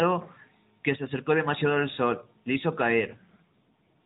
que se acercó demasiado al sol, le hizo caer.